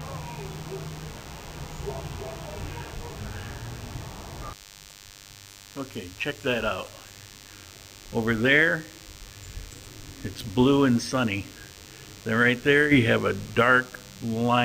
Okay, check that out. Over there, it's blue and sunny. Then right there, you have a dark line